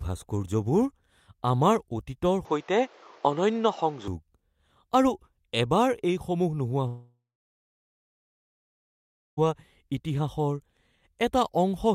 ভাস্কৰ্যবোৰ আমাৰ অতীতৰ সৈতে অনন্য সংযোগ, আৰু এবাৰ এইসমূহ নোহোৱা পোৱা ইতিহাসৰ এটা অংশ